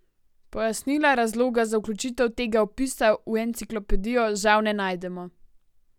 Pojasnila razloga za vključitev tega opisa v enciklopedijo žal ne najdemo.